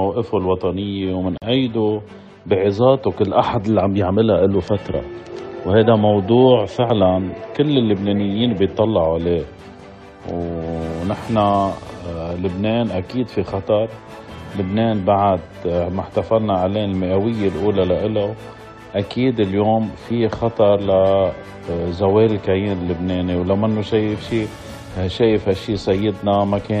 بموقفه الوطنية ومنأيده بعظاته كل أحد اللي عم يعملها له فترة وهذا موضوع فعلا كل اللبنانيين بيطلعوا عليه ونحن آه، لبنان أكيد في خطر لبنان بعد آه، ما احتفلنا عليه المئوية الأولى لإله أكيد اليوم في خطر لزوال الكيان اللبناني ولما شايف شيء شايف هالشي سيدنا ما